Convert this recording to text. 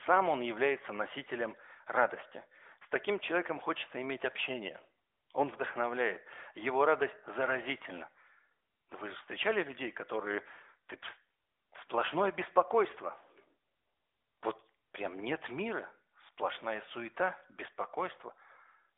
сам он является носителем радости. С таким человеком хочется иметь общение. Он вдохновляет. Его радость заразительна. Вы же встречали людей, которые... Ты, сплошное беспокойство. Вот прям нет мира. Сплошная суета, беспокойство.